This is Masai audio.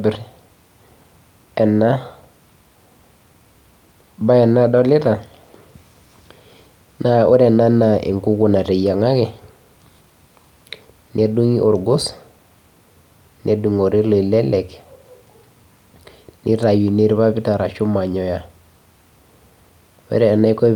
ena baye nadolita naa ore ena naa enkukuu naitenyang'aki nedunyii olgoos, neidung'ore leilelek, neitayuni lpaapit arashu manyoya. Ore enaikoo